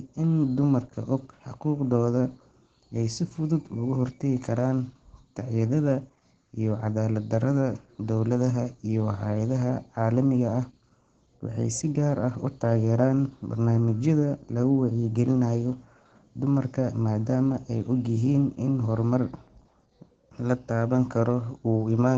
in dumarka og xuquuqdooda ay si fudud uga hortagi karaan tacadiyada iyo cadaalad-darrada. Dowladaha iyo hay’adaha caalamiga ah waxay si gaar ah u taageeraan barnaamijyada lagu wacyigelinayo dumarka maadaama ay og yihiin in horumar la taaban karo uu iman